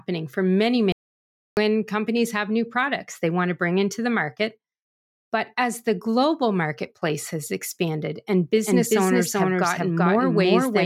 happening for many, many when companies have new products they want to bring into the market. But as the global marketplace has expanded and business owners have gotten more ways than